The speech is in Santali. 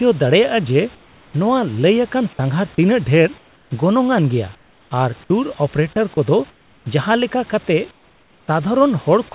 ᱫᱟᱲᱮᱭᱟᱜᱼᱟ ᱡᱮ ᱱᱚᱶᱟ ᱞᱟᱹᱭ ᱟᱠᱟᱱ ᱥᱟᱸᱜᱷᱟᱨ ᱛᱤᱱᱟᱹᱜ ᱰᱷᱮᱨ ᱜᱚᱱᱚᱝᱼᱟᱱ ᱜᱮᱭᱟ ᱟᱨ ᱴᱩᱨ ᱚᱯᱟᱨᱮᱴᱚᱨ ᱠᱚᱫᱚ ᱡᱟᱦᱟ ᱞᱮᱠᱟ ᱠᱟᱛᱮᱜᱥᱟᱫᱷᱟᱨᱚᱱ ᱦᱚᱲᱠᱚ